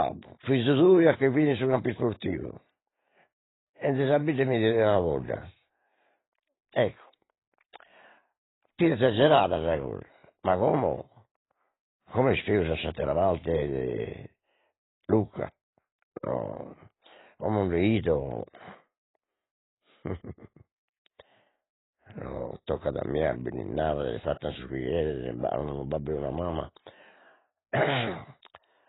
babbu, fizu tou già che fit in su campu isportivu, 'enzesi a bidda e mi deit una podda ecco fit esagerada sa cosa, ma como, como est peus a s'attera parte de, Luca no como nde 'ido no toccat a mie a bi lis narrer, fattan su chi cheren ba- babbu e sa mama,